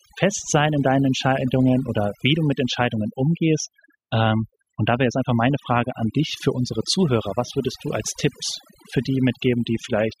fest sein in deinen Entscheidungen oder wie du mit Entscheidungen umgehst. Ähm, und da wäre jetzt einfach meine Frage an dich für unsere Zuhörer. Was würdest du als Tipps für die mitgeben, die vielleicht